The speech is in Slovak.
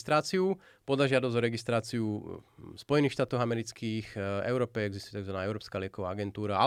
registráciu, podá žiadosť o registráciu v hm, Spojených štátoch amerických, eh, Európe, existuje tzv. Európska lieková agentúra,